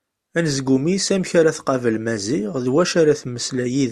Anezgum-is amek ara tqabel Maziɣ d wacu ara temmeslay yid-s